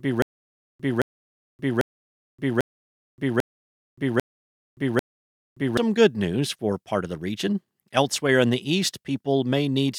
some good news for part of the region. Elsewhere in the East, people may need